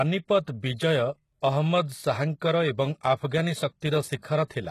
ପାନିପତ୍ ବିଜୟ ଅହମ୍ମଦ୍ ଶାହାଙ୍କର ଏବଂ ଆଫଗାନି ଶକ୍ତିର ଶିଖର ଥିଲା ।